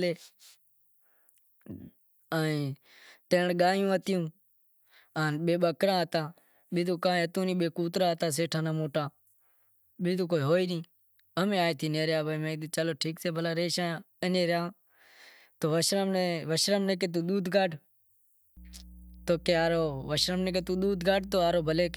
سے ترن گایوں ہتیوں ان بئے بکرا ہتا بیزو کائیں ہتو نہیں کترا ہتا سیٹھاں را موٹا، امیں آئے نیہریا کہ چلو ٹھیک سے بھلا رہشاں، تو وشران نیں کیدہو تو توں ڈودھ کاڈھ تو بھلیں